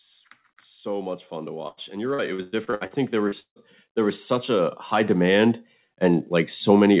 so much fun to watch. And you're right, it was different. I think there was there was such a high demand and like so many other